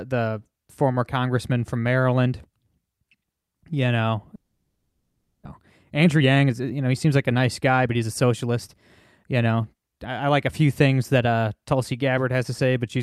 the former congressman from Maryland. You know, know. Andrew Yang is, you know, he seems like a nice guy, but he's a socialist. You know, I, I like a few things that uh, Tulsi Gabbard has to say, but she's